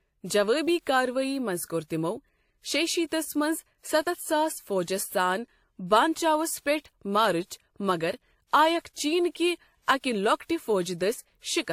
جوٲبی کاروٲیی منٛز کوٚر تِمو شێیہِ شيٖتھ تس منٛز سَتَتھ ساس فوجس سان بان چاوس پیٚٹھ مارٕچ مگر آیکھ چیٖن کہِ اکہِ لۄکٹہِ فوجہٕ دٔسۍ شِکست